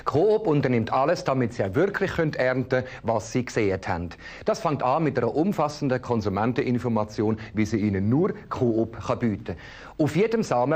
Coop unternimmt alles, damit sie auch wirklich ernten können was sie gesehen haben. Das fängt an mit einer umfassenden Konsumenteninformation, wie sie ihnen nur Coop bieten kann. Auf jedem